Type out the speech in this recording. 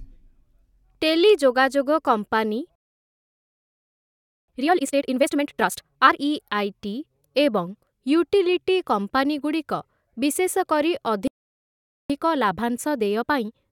ଟେଲିଯୋଗାଯୋଗ company, real estate investment trust, R E I T. ଏବଂ utility କମ୍ପାନୀଗୁଡ଼ିକ, ବିଶେଷ କରି ଅଧିକ ଲାଭାଂଶ ଦେୟ ପାଇଁ